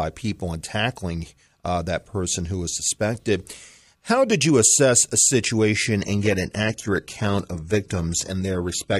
by people and tackling uh, that person who was suspected. How did you assess a situation and get an accurate count of victims and their respective